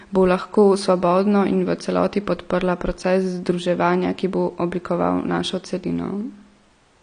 bo lahko svobodno in v celoti podprla proces združevanja, ki bo oblikoval našo celino.